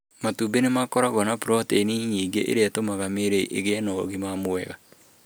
Matube nĩ makoragwo na proteini nyingĩ iria itũmaga mĩĩrĩ ĩgĩe na ũgima mwega.